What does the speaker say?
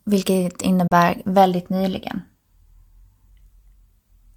vilket innebär väldigt nyligen.